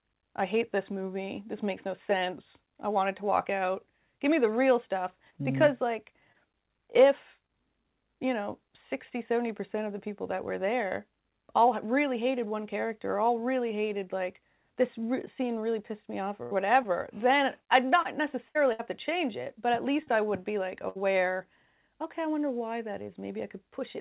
I hate this movie. This makes no sense. I wanted to walk out. Give me the real stuff. Mm-hmm. Because, like, if, you know, 60, 70% of the people that were there all really hated one character, all really hated, like, this scene really pissed me off or whatever, then I'd not necessarily have to change it, but at least I would be like aware, okay, I wonder why that is. Maybe I could push it